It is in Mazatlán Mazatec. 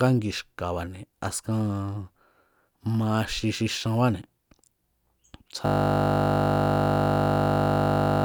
xka̱ba̱ne̱ askan maaxi xi xanbáne̱ tsjádé